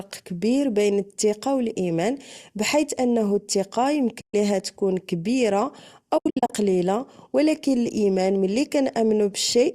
كبير بين التقة و الإيمان بحيت أنه التقة يمكن ليها تكون كبيرة أولا قليلة ولكن الإيمان ملي كنأمنو بالشيء